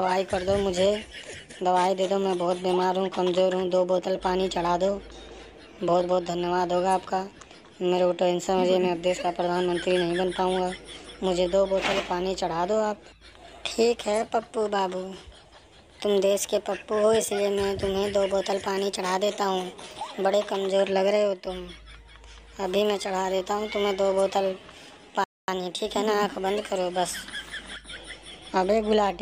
दवाई कर दो मुझे दवाई दे दो मैं बहुत बीमार हूँ कमज़ोर हूँ दो बोतल पानी चढ़ा दो बहुत बहुत धन्यवाद होगा आपका मेरे को टेंशन हो मैं अब देश का प्रधानमंत्री नहीं बन पाऊँगा मुझे दो बोतल पानी चढ़ा दो आप ठीक है पप्पू बाबू तुम देश के पप्पू हो इसलिए मैं तुम्हें दो बोतल पानी चढ़ा देता हूँ बड़े कमज़ोर लग रहे हो तुम अभी मैं चढ़ा देता हूँ तुम्हें दो बोतल पानी ठीक है ना आँख बंद करो बस अबे गुलाटी